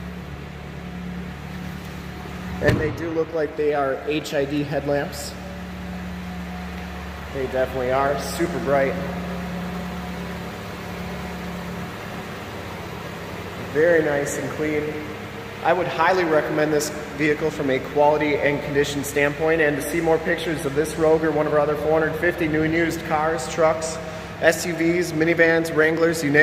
And they do look like they are HID headlamps. They definitely are, super bright. Very nice and clean. I would highly recommend this vehicle from a quality and condition standpoint. And to see more pictures of this Rogue or one of our other 450 new and used cars, trucks, SUVs, minivans, Wranglers, you name